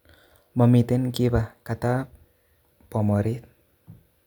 Momiten kiba katab bomorit